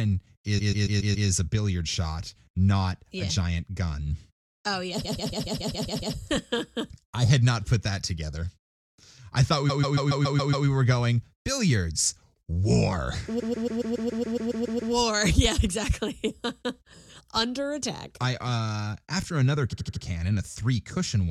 is a billiard shot, not yeah. a giant gun. Oh, yeah. I had not put that together. I thought we were going billiards, war. War. Yeah, exactly. under attack. I uh after another cannon, a three cushion